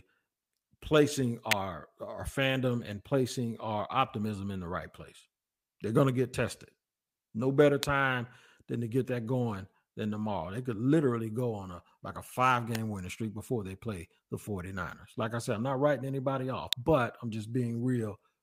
placing our our fandom and placing our optimism in the right place. They're going to get tested. No better time than to get that going than tomorrow. They could literally go on a like a five game winning streak before they play the 49ers. Like I said, I'm not writing anybody off, but I'm just being real.